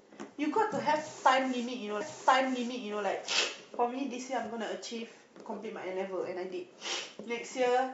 you got to have time limit you know like for me this year I'm gonna achieve complete my N-level and I did next year